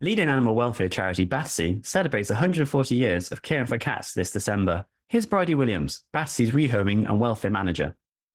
Leading animal welfare charity Battersea celebrates 140 years of caring for cats this December. Here's Bridie Williams, Battersea's rehoming and welfare manager.